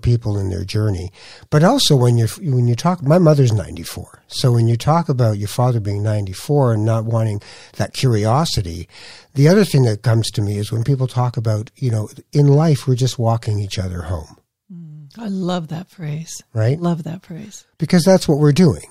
people in their journey. But also when you when you talk, my mother's 94, so when you talk about your father being 94 and not wanting that curiosity, the other thing that comes to me is when people talk about you know in life we're just walking each other home. Mm. I love that phrase. Right? Love that phrase. Because that's what we're doing,